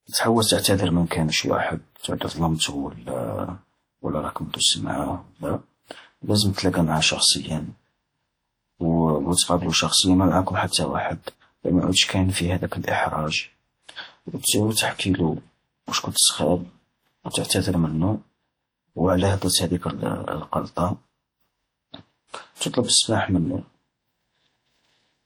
كي تحوس تعتذر من كانش واحد تعود ظلمتو ولا ولا راك مدوس معاه ولا، لازم تلاقا معاه شخصيا، وتقابله شخصيا ما معاكم حتى واحد، باه مايعودش كاين فيه هذاك الاحراج. وت-تحكيلو وش كنت تسخيب، وتعتذر منو، و علاه درت هذيك القلطة، و تطلب السماح منو.